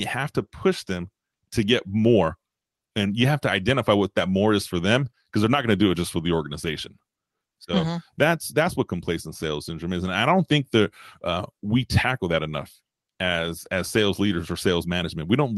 you have to push them to get more. And you have to identify what that more is for them because they're not going to do it just for the organization. So mm-hmm. that's that's what complacent sales syndrome is, and I don't think that uh, we tackle that enough as as sales leaders or sales management. We don't